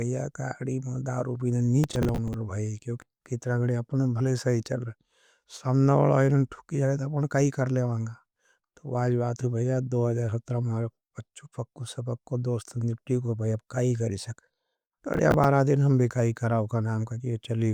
भाईया, काड़ी, मारो दारू पिएल नहीं चला उनने भाईया, क्योंकि कितरा गड़ी, अपने भले सही चल रहा है। सामना वला है न थुकी जा रहा है, तो अपने काई कर लेवाँगा तो वाजवातु भाईया। दो हजार सत्रह मारो पच्चो, फक्को, सबको, दोस्त निप्टी को भाईया, आप काई करे सके। तो या बारा दिन हम भी काई करा उका नाम करे, ये चली